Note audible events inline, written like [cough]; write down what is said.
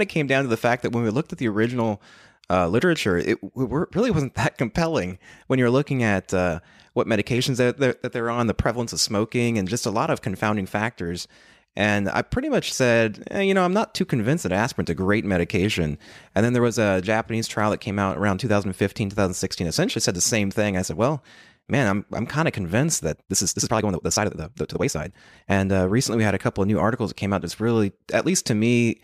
of came down to the fact that when we looked at the original uh, literature, it, it, really wasn't that [laughs] compelling when you're looking at uh, what medications that they're, that they're on, the prevalence of smoking, and just a lot of confounding factors. And I pretty much said, eh, you know, I'm not too convinced that aspirin's a great medication. And then there was a Japanese trial that came out around 2015, 2016, essentially said the same thing. I said, well, man, I'm I'm kind of convinced that this is this is probably going the, the side of the, the to the wayside. And uh, recently, we had a couple of new articles that came out that's really, at least to me,